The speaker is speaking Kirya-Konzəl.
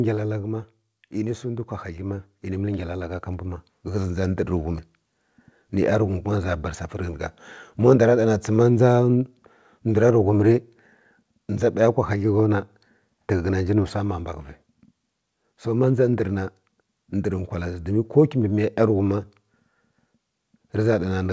ngalalagh ma ini wsi ndw kwa hadli ma ini məl ngalalaghai ka mbw ma ghə zi dʒa ndər rə ghum ni yurighum kuma ni za bar safi rə ghən gha ma ndw ra ɗa na tsə ma dʒa ndura rə ghum ri dʒa bə kwa hadla’ gha na tə ghə na nji nə wsa ma maghəvə so ma dʒa dʒa ndər na ndər whəa zi don ko kibə miya yanghum ma rə za ɗa na ni